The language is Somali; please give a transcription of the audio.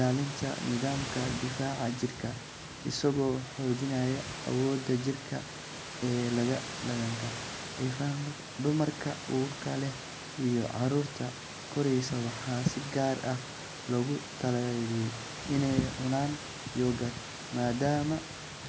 ilaalinta nidaamka difaaca jirka, isagoo xoojinaya awoodda jirka ee la dagaallanka infekshannada. Dumarka uurka leh iyo carruurta koraysa waxaa si gaar ah loogu taliyaa inay cunaan yoghurt maadaama.